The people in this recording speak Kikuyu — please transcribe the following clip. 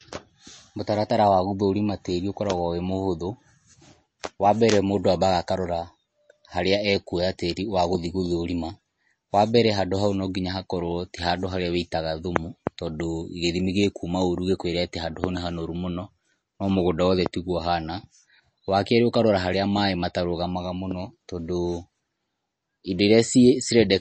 Mũtaratara wa gũthũrima tĩri ũkoragwo wĩ mũhũthũ. Wa mbere mũndũ ambaga akarora harĩa ekuoya tĩri wa gũthi gũthũrima, wa mbere handũ hau no nginya hakorwo ti handũ harĩa wĩitaga thumu, tondũ gĩthimi gĩkuma ũũru gĩkwĩre handũ hau nĩ hanoru mũno, no mũgũnda wothe tiguo ũhana. Wa keerĩ ũkarora harĩa maĩ matarũgamaga mũno, tondũ indo irĩa cirendekana